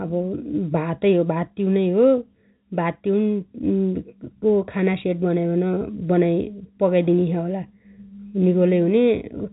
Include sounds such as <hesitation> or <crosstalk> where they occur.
अब भातै हो भात तिउनै हो । भात तिउन <hesitation> को खाना सेट बनाइबन बनाइ_पगाइ दिनीछ्या होला । निगो लै हुन्या